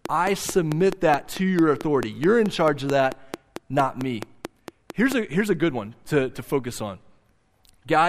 I submit that to your authority. You're in charge of that, not me. Here's a, here's a good one to, to focus on God,